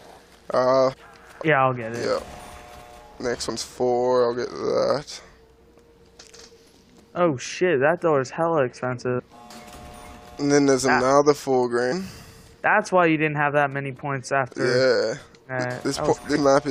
Uh, yeah, I'll get it. Yeah. Next one's four. I'll get that. Oh shit, that door is hella expensive. And then there's that, ah. another four grand. That's why you didn't have that many points after. Yeah. Uh, this this map